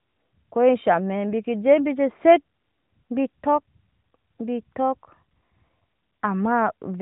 kosha mɛk bike je bi je zet bi tɔk amma ovɛ